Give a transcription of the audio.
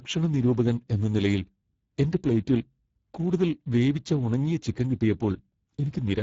ഭക്ഷണ നിരൂപകൻ എന്ന നിലയിൽ, എന്റെ പ്ലേറ്റിൽ കൂടുതൽ വേവിച്ച ഉണങ്ങിയ ചിക്കൻ കിട്ടിയപ്പോൾ എനിക്ക് നിരാശ